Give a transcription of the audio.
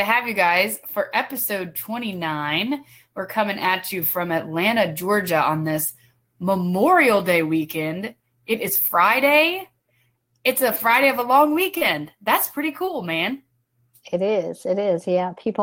have you guys for episode 29. We're coming at you from Atlanta, Georgia on this Memorial Day weekend. It is Friday. It's a Friday of a long weekend. That's pretty cool, man. It is. It is. Yeah. People